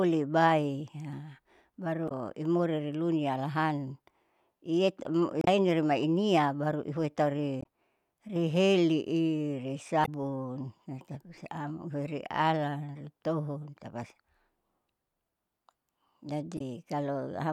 bae baru imori runia alahan ihaeni rumai inian baru ihoi tauri rihelii risabun ya tapasiam ulaeialan litohon tapasiam jadi kalo